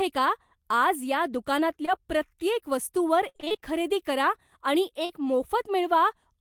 आहे का, आज या दुकानातल्या प्रत्येक वस्तूवर एक खरेदी करा, आणि एक मोफत मिळवा